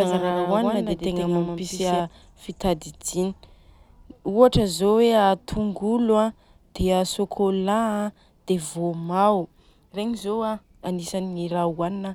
karazagna raha ohanina dia tegna mampisy fitadidina, ohatra zô hoe tongolo a, dia a sôkôla an, dia vômao, regny zô agnisany raha ohaniny